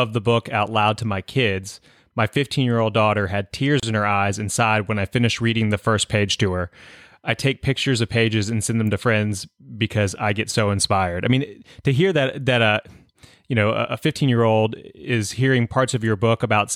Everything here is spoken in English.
of the book out loud to my kids my 15 year old daughter had tears in her eyes and sighed when i finished reading the first page to her I take pictures of pages and send them to friends because I get so inspired. I mean, to hear that that uh, you know, a 15 year old is hearing parts of your book about